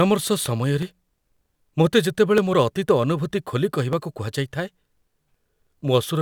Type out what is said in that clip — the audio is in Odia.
ପରାମର୍ଶ ସମୟରେ, ମୋତେ ଯେତେବେଳେ ମୋର ଅତୀତ ଅନୁଭୂତି ଖୋଲି କହିବାକୁ କୁହାଯାଇଥାଏ, ମୁଁ